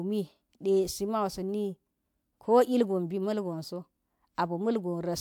sa̱ ni de ko ilgon mbi mlgan so a bi malgon